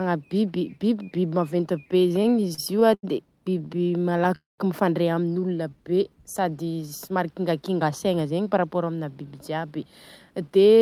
biby, biby maventy be zegny izy io dia biby malaky mifandre amin'olona be sady somary kingakinga segna zegny par rapport amina biby jiaby, dia